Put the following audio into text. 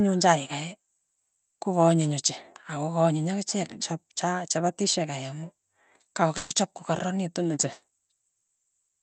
anyun chaikae kokaanyiny ochei, ako kaanyiny akichek chap cha- chapatishek kae, kaakichop kokararanitu.